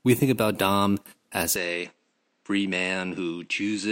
We think about Dom as a free man who chooses